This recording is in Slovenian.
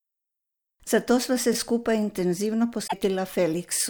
Zato sva se skupaj intenzivno posvetila Feliksu.